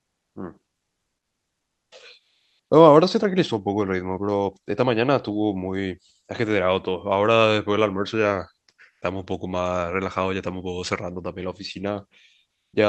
Mm. No, ahora se tranquilizó un poco el ritmo, pero esta mañana estuvo muy ajetreado todo. Ahora, después del almuerzo, ya estamos un poco más relajados, ya estamos un poco cerrando también la oficina.